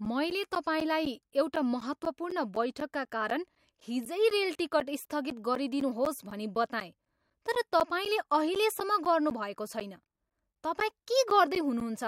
मैले तपाईँलाई एउटा महत्त्वपूर्ण बैठकका कारण हिजै रेल टिकट स्थगित गरिदिनुहोस् भनी बताएँ तर तपाईँले अहिलेसम्म गर्नुभएको छैन, तपाईँ के गर्दै हुनुहुन्छ